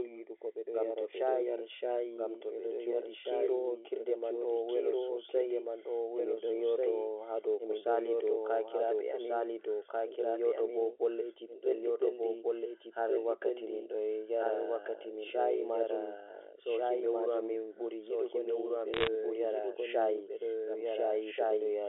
tottude ka tie e oon jamaa ɗum waɗa to yaafoore ka wayi. E nder ɓe am, ɗiɗi njannduɓe waɗi tie ko ɓe njooɗi haɓre e jam, tawa ɓe waɗi moƴƴi ko ɗiɗi